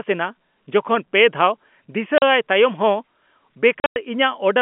ᱱᱤᱨᱟᱥᱮᱱᱟ ᱡᱚᱠᱷᱚᱱ ᱓ ᱫᱷᱟᱣ ᱫᱤᱥᱟᱹ ᱟᱭ ᱛᱟᱭᱚᱢ ᱦᱚᱱ ᱵᱮᱠᱟᱨ ᱤᱧᱟᱹᱜ ᱚᱰᱟᱨ